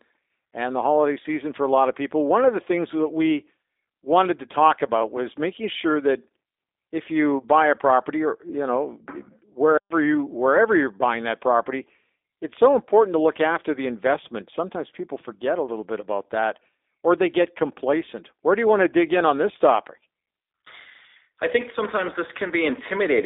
and the holiday season for a lot of people. One of the things that we wanted to talk about was making sure that if you buy a property or you know wherever you wherever you're buying that property it's so important to look after the investment. Sometimes people forget a little bit about that or they get complacent. Where do you want to dig in on this topic? I think sometimes this can be intimidating